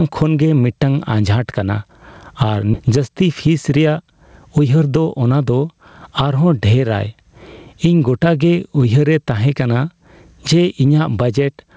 ᱠᱷᱚᱱ ᱜᱮ ᱢᱤᱫᱴᱟᱝ ᱟᱡᱷᱟᱴ ᱠᱟᱱᱟ, ᱟᱨ ᱡᱟᱹᱥᱛᱤ ᱯᱷᱤᱥ ᱨᱮᱭᱟᱜ ᱩᱭᱦᱟᱹᱨ ᱫᱚ ᱚᱱᱟ ᱫᱚ ᱟᱨ ᱦᱚᱸ ᱰᱷᱮᱨ ᱟᱭ ᱾ ᱤᱧ ᱜᱚᱴᱟ ᱜᱮ ᱩᱭᱦᱟᱹᱨᱮ ᱛᱟᱦᱮᱸ ᱠᱟᱱᱟ ᱡᱮ ᱤᱧᱟᱹᱜ ᱵᱟᱡᱮᱴ